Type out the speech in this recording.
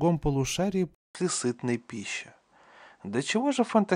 полушарии после сытной пищи. До чего же